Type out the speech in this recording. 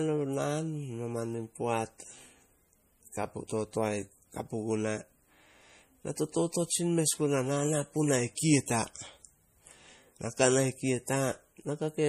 o naan, maman in poat ka puguna, na totot sin mes gua na na puna Kieta. Naka ke